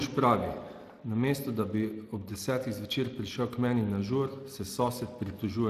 pravi: "Namesto da bi ob desetih zvečer prišel k meni na žur, se sosed pritožuje